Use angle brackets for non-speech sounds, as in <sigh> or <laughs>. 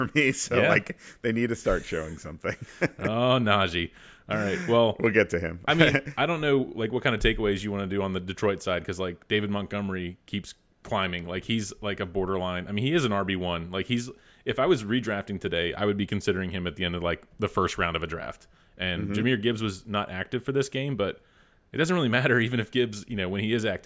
me. So yeah. like they need to start showing something. <laughs> oh, Najee. All right. Well, we'll get to him. I mean, <laughs> I don't know like what kind of takeaways you want to do on the Detroit side because like David Montgomery keeps climbing. Like he's like a borderline. I mean, he is an RB one. Like he's if I was redrafting today, I would be considering him at the end of like the first round of a draft. And mm-hmm. Jahmyr Gibbs was not active for this game, but it doesn't really <laughs> matter even if Gibbs, you know, when he is active.